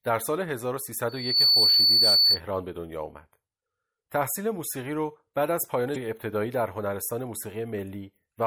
در سال 1301 خورشیدی در تهران به دنیا آمد. تحصیل موسیقی رو بعد از پایان دوره ابتدایی در هنرستان موسیقی ملی و